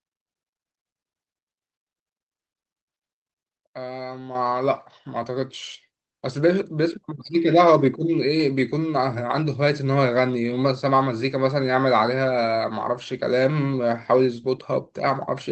آه ما لا ما اعتقدش اصل بي- بيسمع مزيكا ده هو بيكون ايه بيكون عنده هواية ان هو يغني يوم ما سمع مزيكا مثلا يعمل عليها ما اعرفش كلام يحاول يظبطها بتاع ما اعرفش